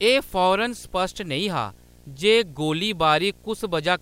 एह्‌‌ फौरन स्पश्ट नेईं हा जे गोलीबारी कुस वजह